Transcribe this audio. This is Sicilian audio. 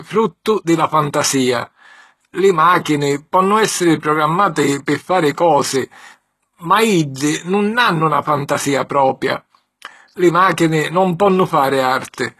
fruttu di la fantasìa. Li màchini ponnu èssiri programmati pi fari cosi ma iddi nun hannu na fantasìa propia. Li màchini non ponnu fari arti;